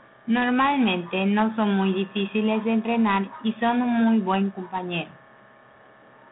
Normalmente no son muy difíciles de entrenar y son un muy buen compañero.